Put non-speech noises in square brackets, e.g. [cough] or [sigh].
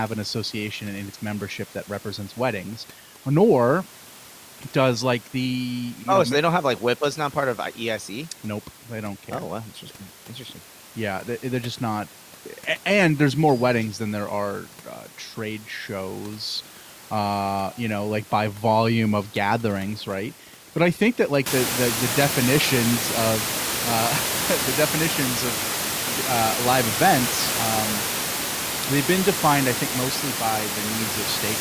an association in its membership that represents weddings, nor does like the oh know, so they don't have like WIPA's not part of uh, EIC. Nope, they don't care. Oh, well interesting, interesting. Yeah, they're just not. And there's more weddings than there are uh, trade shows uh you know like by volume of gatherings right but i think that like the the, the definitions of uh [laughs] the definitions of uh, live events, um, they've been defined, I think, mostly by the needs of